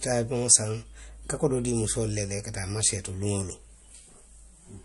ye boŋ saŋ, nka kodoo dii musoolu la le i ka taa marisee to luŋ woo luŋ.